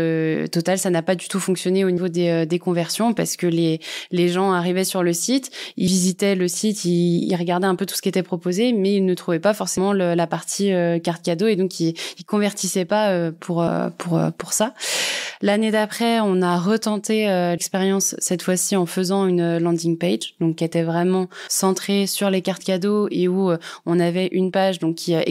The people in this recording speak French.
total, ça n'a pas du tout fonctionné au niveau des, des, conversions parce que les les gens arrivaient sur le site, ils visitaient le site, ils, regardaient un peu tout ce qui était proposé, mais ils ne trouvaient pas forcément la partie carte cadeau et donc ils, ils convertissaient pas pour pour pour ça. L'année d'après, on a retenté euh, l'expérience, cette fois-ci en faisant une euh, landing page, donc qui était vraiment centrée sur les cartes cadeaux et où euh, on avait une page donc qui